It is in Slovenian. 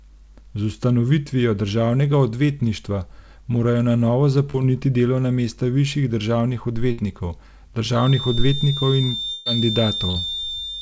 Z ustanovitvijo državnega odvetništva morajo na novo zapolniti delovna mesta višjih državnih odvetnikov, državnih odvetnikov in kandidatov.